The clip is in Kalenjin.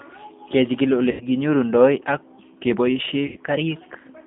Kechig'il ole kinyorundoi ak kepoishe karik